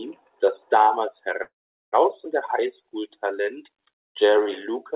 ihm, das damals herausragende Highschool-Talent Jerry Lucas